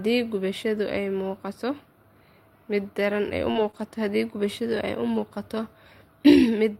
haddii gubashada ay muuqato mid